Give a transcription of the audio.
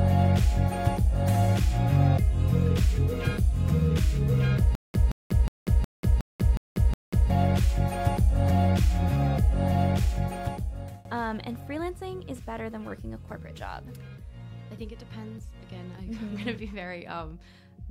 better than working a corporate job? I think it depends. Again, I'm mm-hmm. going to be very um,